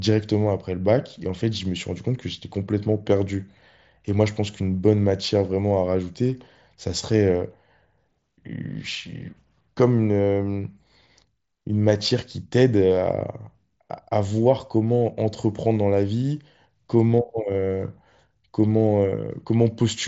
directement après le bac. Et en fait, je me suis rendu compte que j'étais complètement perdu. Et moi, je pense qu'une bonne matière vraiment à rajouter, ça serait euh, je comme une, euh, une matière qui t'aide à, à- à voir comment entreprendre dans la vie, comment, euh, comment, euh, comment postuler